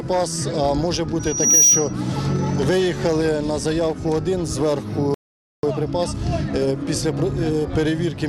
боєприпас, а може бути таке, що Виїхали на заявку один, зверху боєприпас. Е, після е, перевірки